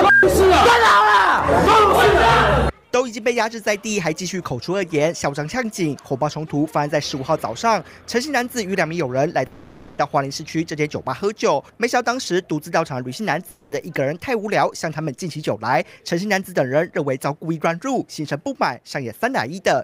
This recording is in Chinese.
是，太闹了。都已经被压制在地，还继续口出恶言，嚣张呛警，火爆冲突发生在十五号早上。陈姓男子与两名友人来到花莲市区这间酒吧喝酒，没料当时独自到场的旅行男子得一个人太无聊，向他们敬起酒来。陈姓男子等人认为遭故意灌入，心生不满，上演三打一的